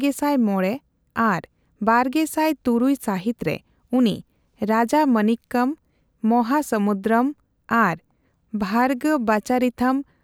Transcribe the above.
ᱵᱟᱨᱜᱮᱥᱟᱭ ᱢᱚᱲᱮ ᱟᱨ ᱵᱟᱨᱜᱮᱥᱟᱭ ᱛᱩᱨᱩᱭ ᱥᱟᱹᱦᱤᱛ ᱨᱮ ᱩᱱᱤ 'ᱨᱟᱡᱟᱢᱚᱱᱤᱠᱠᱚᱢ', 'ᱢᱚᱦᱟᱥᱚᱢᱩᱫᱨᱚᱢ' ᱟᱨ 'ᱵᱷᱟᱨᱜᱚᱵᱟᱪᱟᱨᱤᱛᱷᱚᱢ